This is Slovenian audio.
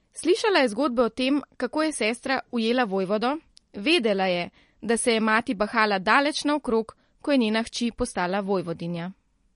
Slišala je zgodbe o tem, kako je sestra ujela vojvodo, vedela je, da se je mati bahala daleč naokrog, ko je njena hči postala vojvodinja.